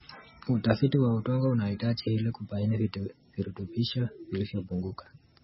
Utafiti wa udongo unahitajika ili kubaini virutubisho vilivyopunguka.